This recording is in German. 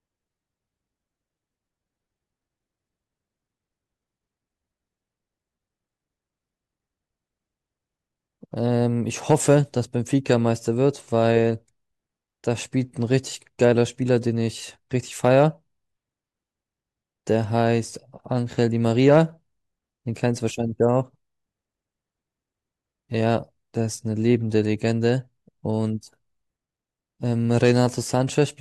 Ähm, ich hoffe, dass Benfica Meister wird, weil Da spielt ein richtig geiler Spieler, den ich richtig feier. Der heißt Ángel Di María. Den kennst du wahrscheinlich auch. Ja, der ist eine lebende Legende. Und ähm, Renato Sanchez spielt